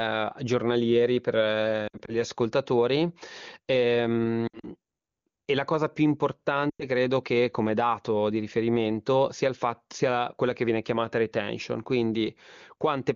eh, giornalieri per, eh, per, gli ascoltatori. Ehm, e la cosa più importante credo che come dato di riferimento sia, fatto, sia quella che viene chiamata retention, quindi quante